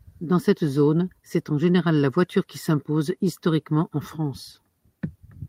Dans cette zone, c'est en général la voiture qui s'impose historiquement en France.